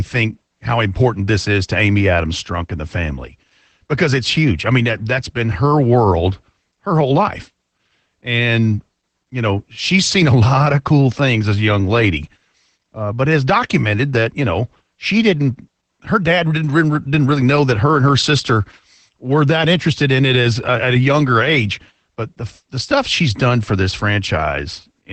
think how important this is to Amy Adams Strunk and the family because it's huge. I mean, that, that's been her world her whole life. And, you know, she's seen a lot of cool things as a young lady, uh, but has documented that, you know, she didn't, her dad didn't, didn't really know that her and her sister were that interested in it as uh, at a younger age. But the, the stuff she's done for this franchise in